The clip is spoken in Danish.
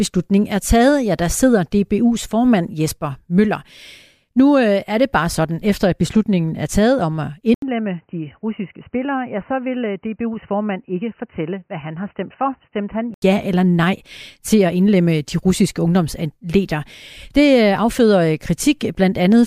beslutning er taget, ja, der sidder DBU's formand Jesper Møller. Nu øh, er det bare sådan, efter at beslutningen er taget om at indlemme de russiske spillere, ja, så vil øh, DBU's formand ikke fortælle, hvad han har stemt for. Stemte han ja eller nej til at indlemme de russiske ungdomsatleter? Det øh, afføder øh, kritik blandt andet